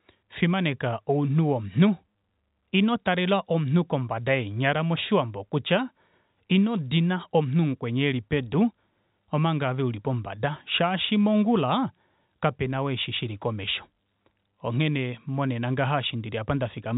'' fimaneka ounhu womunhu ino talela omunhu kombada yeenyala'' moshiwambo okutya ino dina omunhu mukweni eli pedu, omanga ove uli pombada shaashi mongula kapena oo eshi osho shili komesho''. Onghene monena ngaha eshi ndili ndafikama